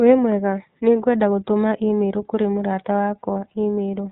Wĩmwega nĩngwenda gũtũma i-mīrū kũrĩ mũrata wakwa i-mīrū.